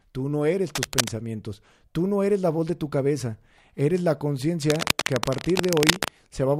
Tú no eres tus pensamientos, tú no eres la voz de tu cabeza, eres la conciencia que a partir de hoy se va a